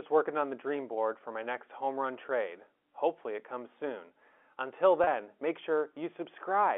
just working on the dream board for my next home run trade. Hopefully, it comes soon. Until then, make sure you subscribe